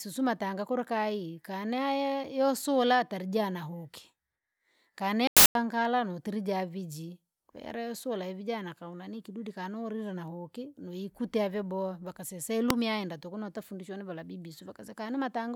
susu matanga kula kayi kanaye yosura tarijana huuki, kane mukankara tulijaviji, kweresura ivijana kaunani kidudi kanaulile nahuki nuikute vyabowa vakaseseru miaenda tuku natafundishwa navala bibi suvakaze kana matango